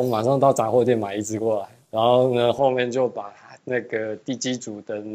马上到杂货店买一只过来。然后呢，后面就把那个地基组的那